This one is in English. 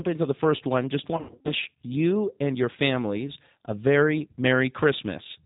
into the first one, just want to wish you and your families a very Merry Christmas.